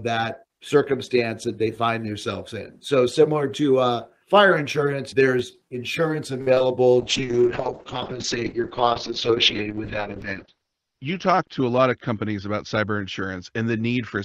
that circumstance that they find themselves in. So similar to uh, fire insurance, there's insurance available to help compensate your costs associated with that event. You talk to a lot of companies about cyber insurance and the need for